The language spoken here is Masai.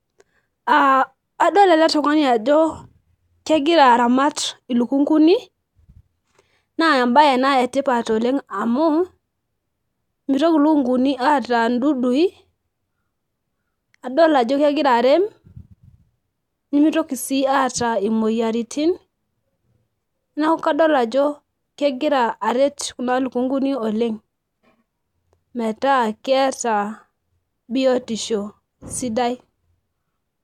Aa adol eletungani ajo egira aramat ilukunguni na embae ena etipat oleng amu mitoki lukunguni aata ndudui adolta ajo egira arem nimitoki si ata moyiaritin neaku akdol ajo kegira aret kuna lukunguni oleng metaa keeta biotisho sidai